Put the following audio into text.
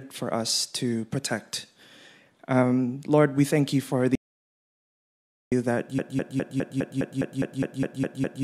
for us to protect. Um, Lord, we thank you for you that you